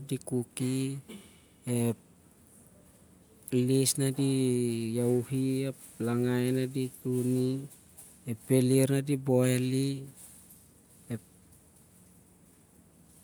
di kuki. ep les na di iahwuhi, ep langai na di tuni, ep pelir na di boili, ep